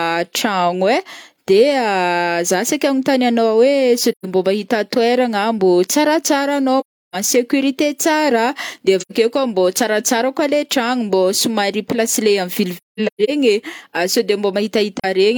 tragno ai, de za saika agnontany anao oe sode mbô maita toeragna mbô tsaratsara anô en sécurite tsara de avake koa mbô tsaratsara koa le tragno mbô somary place le am ville-ville regny e, sode mbô maitaita regny